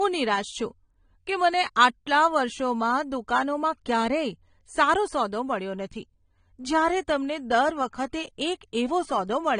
હું નિરાશ છું કે મને આટલા વર્ષોમાં દુકાનોમાં ક્યારેય સારો સોદો મળ્યો નથી, જ્યારે તમને દર વખતે એક એવો સોદો મળે